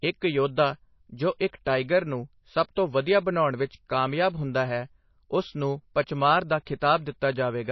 ਇੱਕ ਯੋਧਾ ਜੋ ਇੱਕ ਟਾਈਗਰ ਨੂੰ ਸਭ ਤੋਂ ਵਧੀਆ ਬਣਾਉਣ ਵਿੱਚ ਕਾਮਯਾਬ ਹੁੰਦਾ ਹੈ, ਉਸ ਨੂੰ 'ਪਚਮਾਰ' ਦਾ ਖ਼ਿਤਾਬ ਦਿੱਤਾ ਜਾਵੇਗਾ।